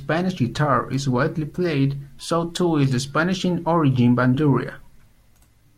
Spanish guitar is widely played, so too is the Spanish-in-origin bandurria.